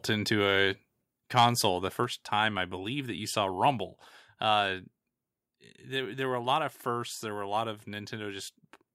into a console, the first time I believe that you saw Rumble, uh, there, there were a lot of firsts. There were a lot of Nintendo just